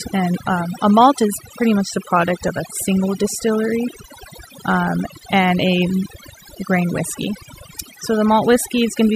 and um, a malt is pretty much the product of a single distillery, um, and a grain whiskey. So the malt whiskey is going to